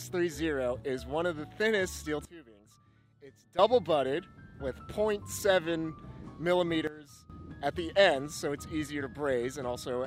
8630 is one of the thinnest steel tubings. It's double butted with 0.7 millimeters at the ends, so it's easier to braze and also